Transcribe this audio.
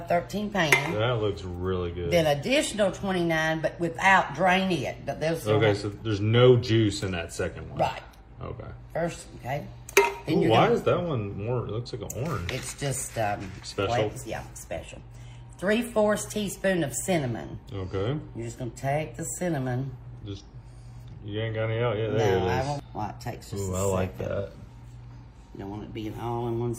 13 pan. That looks really good. Then additional 29, but without draining it. But those okay, so there's no juice in that second one. Right. Okay. First, okay. Ooh, why gonna, is that one more? It looks like an orange. It's just um, special. yeah, special. Three fourths teaspoon of cinnamon. Okay. You're just gonna take the cinnamon. Just you ain't got any out oh, yet? There no, it is. I want, well, Ooh, I like that. You don't want it being all in one